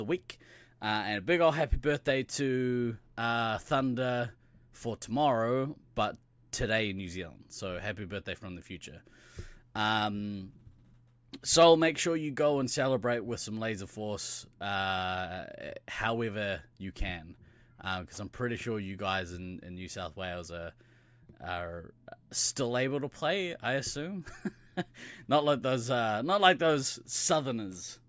the week. Uh, and a big old happy birthday to uh, Thunder for tomorrow, but today in New Zealand. So happy birthday from the future. Um, so make sure you go and celebrate with some Laser Force, uh, however you can, because uh, I'm pretty sure you guys in, in New South Wales are are still able to play. I assume, not like those, uh, not like those Southerners,